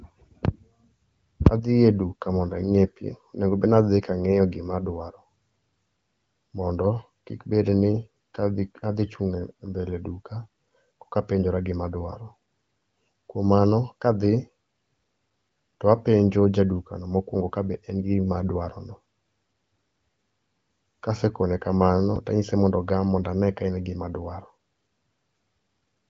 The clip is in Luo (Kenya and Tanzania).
Ka dhie duka mondo a ngiepi onego bed ni adhi ka angeyo gima adwaro mondo kik bed ni adhi chung e mbele duka ka apenjora gima adwaro kuom mano ka adhi to apenjo ja duka no mokwongo ka en gi gima a dwaro no kase kone ka mano to angise mondo ogam ane ka en gima adwaro